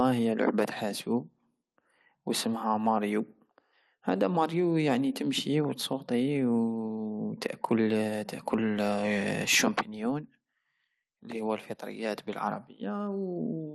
هي لعبة حاسوب وسمها ماريو هدا ماريو يعني تمشي وتسوطي وتأكل- تأكل الشمبينيون الي هو الفطريات بالعربية ويعجبني